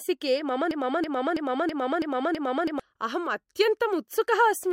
मम अहम् अत्यन्तम् उत्सुकः अस्मि।